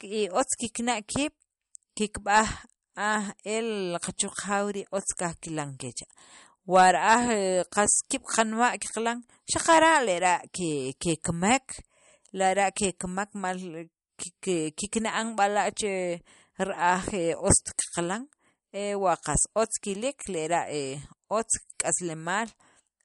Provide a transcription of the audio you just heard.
y otz kikna' kiib', kikb'aj ah el qachu' qajaw rii' otz kajkilan kecha', wa ra'aj he qas kiib' qanma' qaqilan xaqara' lera' ke kekamek, lara' kekamek mal kike kikna'an b'ala' che ra'aj ost qaqilan, e wa qas otz kiliik lera' he otz kik'aslemaal,